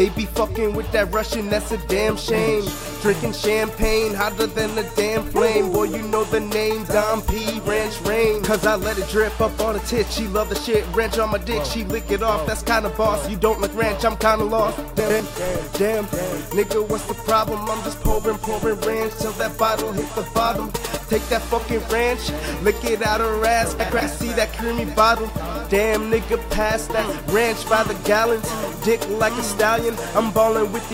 They be fucking with that Russian, that's a damn shame. Drinking champagne hotter than a damn flame. Boy, you know the name Dom P. Ranch Rain. Cause I let it drip up on the tit. She love the shit. Ranch on my dick, she lick it off. That's kinda boss. You don't like ranch, I'm kinda lost. Damn, damn, damn. Nigga, what's the problem? I'm just pouring, pouring ranch till that bottle hit the bottom. Take that fucking ranch, lick it out of ass crack. I see that creamy bottle. Damn nigga, pass that ranch by the gallons. Dick like a stallion. I'm ballin' with